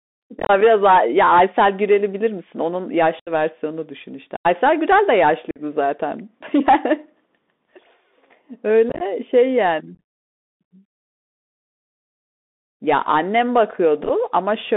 Ya biraz a- ya Aysel Gürel'i bilir misin? Onun yaşlı versiyonunu düşün işte. Aysel Gürel de yaşlıydı zaten. Öyle şey yani. Ya annem bakıyordu ama